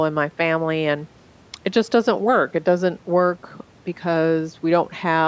in my family and it just doesn't work it doesn't work because we don't have